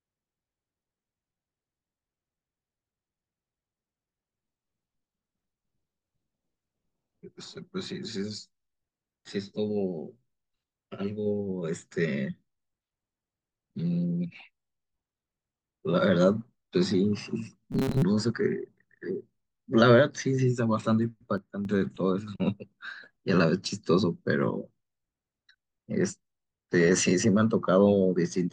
pues, pues sí, sí, es- sí estuvo algo, este... mm, La verdad, pues sí, sí, no sé qué. eh, La verdad, sí, sí, está bastante impactante de todo eso y a la vez chistoso, pero este, sí, sí me han tocado distintos